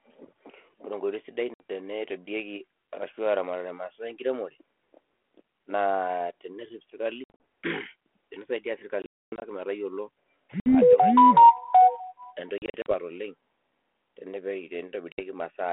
Ore enkoitoi sidai tene itobirieki arashu aramatare imasaa enkiremore naa tenerrip sirkali tenisaidia sirkali iltung'anak metayiolo ajo kanyio entoki etipat oleng tenepe tenitobirieki imasaa